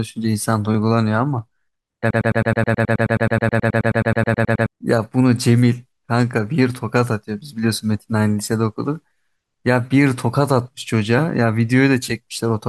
konuşunca insan duygulanıyor ama ya Ya bunu Cemil kanka bir tokat atıyor. Biz biliyorsun Metin aynı lisede okudu. Ya bir tokat atmış çocuğa. Ya videoyu da çekmişler o